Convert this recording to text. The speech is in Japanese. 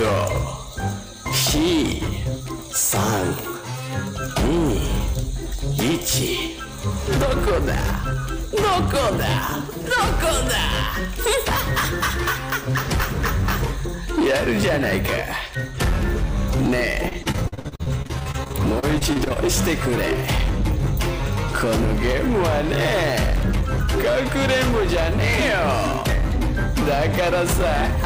六、五、四、三、二、一。どこだ？どこだ？どこだ？やるじゃないか。ねえ。もう一度してくれこのゲームはねかくれんぼじゃねえよだからさ